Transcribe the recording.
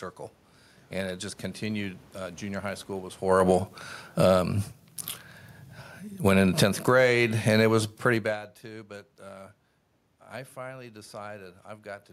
circle and it just continued uh, junior high school was horrible um, went into 10th grade and it was pretty bad too but uh, i finally decided i've got to